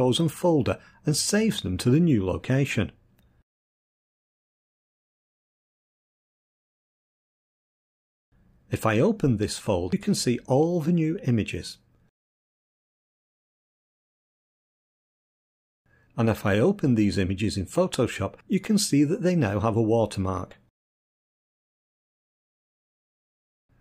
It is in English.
chosen folder and saves them to the new location. If I open this folder, you can see all the new images. And if I open these images in Photoshop, you can see that they now have a watermark.